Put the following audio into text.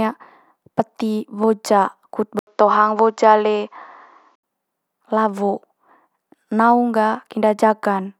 one peti woja kut boto hang woja le lawo. Naung ga inda jaga'n